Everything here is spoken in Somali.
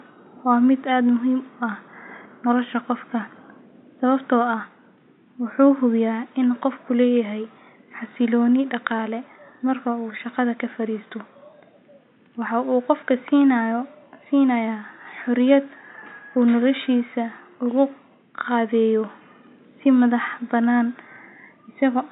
waa mid aad muhiim u ah nolosha qofka, sababtoo ah wuxuu hubiyaa in qofku leeyahay xasilooni dhaqaale marka uu shaqada ka fariisto. Waxa uu qofka siinayaa xorriyad uu noloshiisa ugu qaabeeyo si madax-bannaan, isagoo